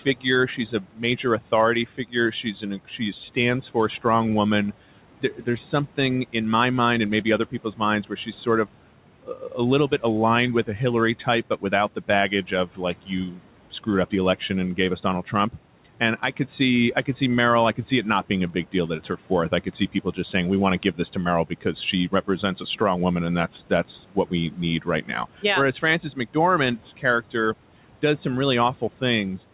figure. She's a major authority figure. She's an she stands for a strong woman. There, there's something in my mind and maybe other people's minds where she's sort of a little bit aligned with a Hillary type, but without the baggage of like you screwed up the election and gave us Donald Trump. And I could see I could see Meryl, I could see it not being a big deal that it's her fourth. I could see people just saying we want to give this to Meryl because she represents a strong woman and that's that's what we need right now. Yeah. Whereas Frances McDormand's character does some really awful things